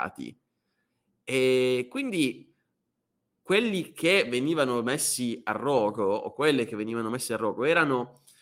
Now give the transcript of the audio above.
E quindi quelli che venivano messi a rogo, o quelle che venivano messe a rogo, erano